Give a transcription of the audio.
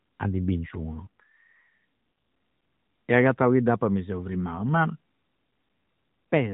a ndi binci unu. E agatau chi dd'apu mi seu firmau ma pensu